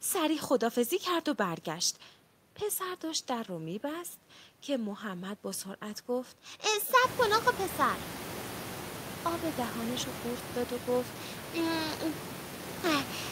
سری خدافزی کرد و برگشت پسر داشت در رو میبست که محمد با سرعت گفت سب کن آقا پسر آب دهانش رو قورت داد و گفت